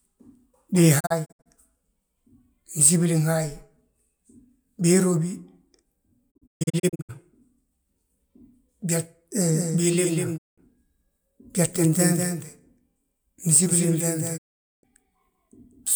Bii haayi, msiblin haay, biiróbi, biilibna, byaltin ŧeenŧe, msibilin ŧeenŧe,